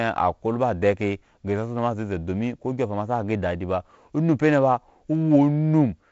akolba deke domi ko odyɔŋ a faŋ ma se ge dadi ba onumpe neba owo num